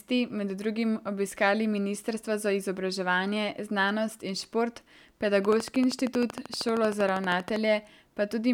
med drugim obiskali ministrstvo za izobraževanje, znanost in šport, Pedagoški inštitut, Šolo za ravnatelje, pa tudi